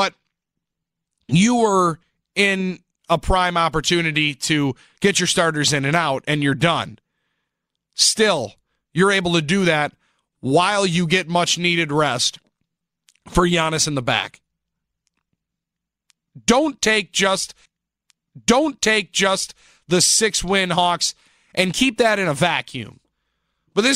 But you were in a prime opportunity to get your starters in and out, and you're done. Still, you're able to do that while you get much needed rest for Giannis in the back. Don't take just the six win Hawks and keep that in a vacuum. But this